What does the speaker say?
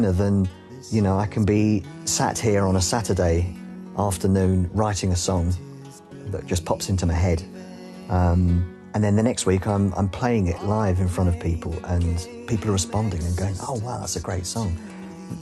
than, you know, I can be sat here on a Saturday afternoon writing a song that just pops into my head. Um, and then the next week, I'm, I'm playing it live in front of people, and people are responding and going, Oh, wow, that's a great song.